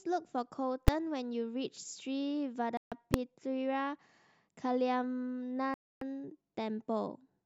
look for Coleton when you reach Sri Vadapathira Kaliamman Temple